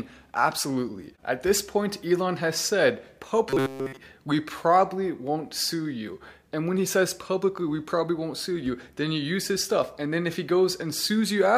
absolutely. At this point, Elon has said publicly, we probably won't sue you. And when he says publicly, we probably won't sue you, then you use his stuff. And then if he goes and sues you